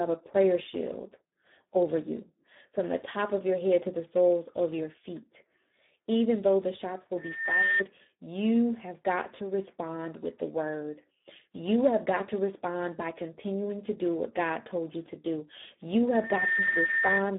have a prayer shield over you, from the top of your head to the soles of your feet. Even though the shots will be fired, you have got to respond with the word. You have got to respond by continuing to do what God told you to do. You have got to respond